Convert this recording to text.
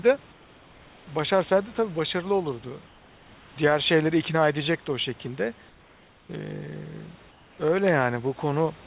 başarsaydı tabii başarılı olurdu. Diğer şeyleri ikna edecekti o şekilde. Ee, öyle yani bu konu